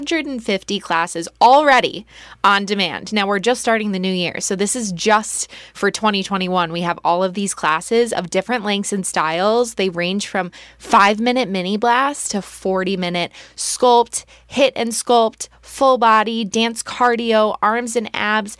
250 classes already on demand. Now we're just starting the new year. So this is just for 2021. We have all of these classes of different lengths and styles. They range from 5-minute mini blast to 40-minute sculpt HIIT and sculpt, full body, dance cardio, arms and abs,